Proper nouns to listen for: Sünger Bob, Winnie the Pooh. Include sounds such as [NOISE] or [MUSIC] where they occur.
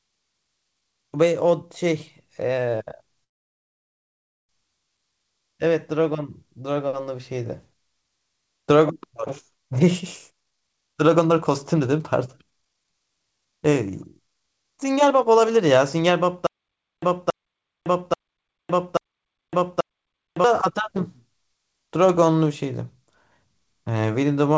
Ve o şey eee, evet Dragon Dragon'da bir şeydi. Dragonlar. [LAUGHS] Dragonlar kostüm dedim pardon. E, Sünger Bob olabilir ya. Sünger Bob da atardım. Dragonlu bir şeydi. E, Winnie the